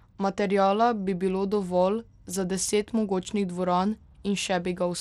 Materiala bi bilo dovolj za deset mogočnih dvoran in še bi ga